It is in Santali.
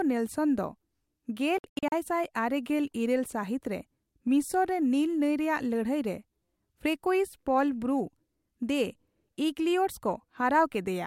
ᱱᱮᱞᱥᱚᱱ ᱫᱚ ᱜᱮᱞ ᱮᱭᱟᱭ ᱥᱟᱭ ᱟᱨᱮᱜᱮᱞ ᱤᱨᱟᱹᱞ ᱥᱟᱹᱦᱤᱛ ᱨᱮ ᱢᱤᱥᱨᱚ ᱨᱮ ᱱᱤᱞ ᱱᱟᱹᱭ ᱨᱮᱭᱟᱜ ᱞᱟᱹᱲᱦᱟᱹᱭ ᱨᱮ ᱯᱷᱨᱮᱠᱚᱭᱤᱥᱼᱯᱚᱞ ᱵᱨᱩ ᱫᱮ ᱤᱜᱞᱤᱭᱚᱨᱥ ᱠᱚ ᱦᱟᱨᱟᱣ ᱠᱮᱫᱮᱭᱟ